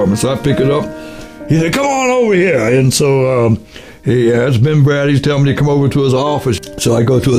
So I pick it up. He said, "Come on over here." And so um, he, has it's Ben Brad. He's telling me to come over to his office. So I go to his